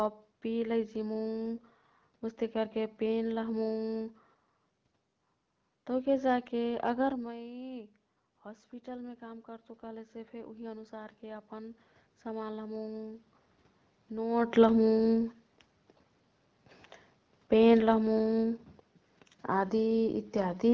,कपी लैजिमु ,उस्ते कर्के पेन लह्मु। तौके जाके अगर मै हस्पिटलमे काम कर्तु कह्लेसेफे उही अनुसारके अपन समान लह्मु। नोट लह्मु ,पेन लह्मु आदि इत्यादी।